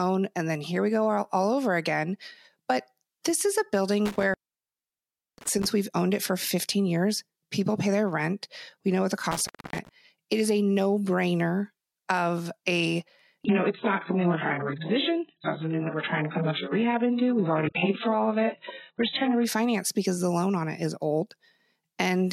loan and then here we go all, all over again. But this is a building we've owned it for 15 years, people pay their rent. We know what the costs it is a no-brainer of a you know, it's not something we're trying to reposition. It's not something that we're trying to put a bunch of rehab into. We've already paid for all of it. We're just trying to refinance because the loan on it is old. And